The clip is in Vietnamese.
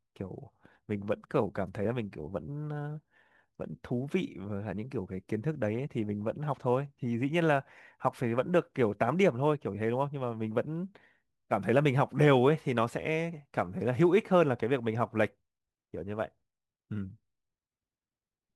kiểu mình vẫn kiểu cảm thấy là mình kiểu vẫn vẫn thú vị và cả những kiểu cái kiến thức đấy ấy, thì mình vẫn học thôi thì dĩ nhiên là học phải vẫn được kiểu 8 điểm thôi kiểu thế đúng không nhưng mà mình vẫn cảm thấy là mình học đều ấy thì nó sẽ cảm thấy là hữu ích hơn là cái việc mình học lệch kiểu như vậy ừ